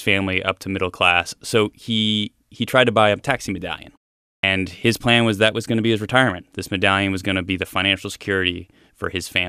family up to middle class. So he he tried to buy a taxi medallion. And his plan was that was going to be his retirement. This medallion was going to be the financial security for his